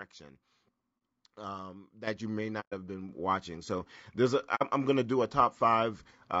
direction um, that you may not have been watching. So there's a, I'm, I'm gonna do a top five